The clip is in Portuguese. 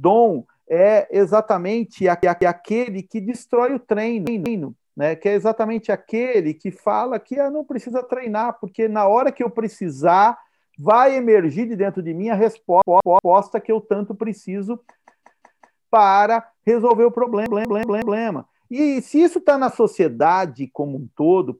dom é exatamente aquele que destrói o treino, né? que é exatamente aquele que fala que ah, não precisa treinar, porque na hora que eu precisar, vai emergir de dentro de mim a resposta que eu tanto preciso para resolver o problema. E se isso está na sociedade como um todo,